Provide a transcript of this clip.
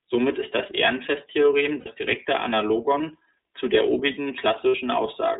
Somit ist das Ehrenfest-Theorem das direkte Analogon zu der obigen klassischen Aussage.